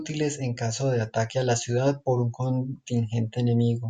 útiles en caso de ataque a la ciudad por un contingente enemigo.